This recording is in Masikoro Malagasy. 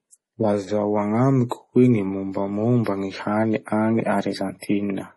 Lazao agnamiko hoe gny mombamomba gny hany agny Arizantinina?